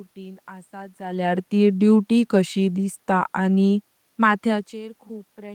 रूटीन असात जाल्यार ती ड्युटी कशी दिस्ता आनी मथ्यार्चेर खूब